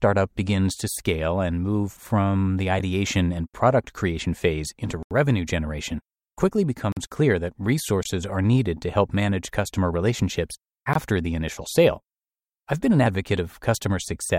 startup begins to scale and move from the ideation and product creation phase into revenue generation, quickly becomes clear that resources are needed to help manage customer relationships after the initial sale. I've been an advocate of customer success